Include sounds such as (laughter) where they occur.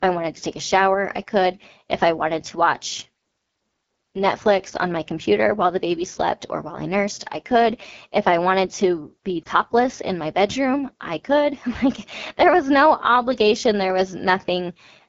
I wanted to take a shower, I could. If I wanted to watch Netflix on my computer while the baby slept or while I nursed, I could. If I wanted to be topless in my bedroom, I could. (laughs) like there was no obligation, there was nothing